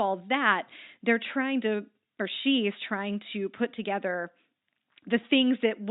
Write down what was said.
all that, they're trying to, or she is trying to put together the things that would